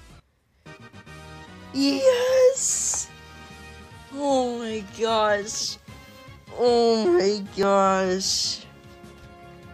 Yes! Oh my gosh. Oh my gosh.